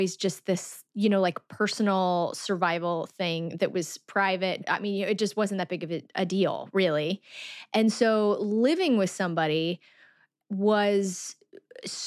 just this you know, like personal survival thing that was private. I mean, it just wasn't that big of a, a deal, really. And so living with somebody was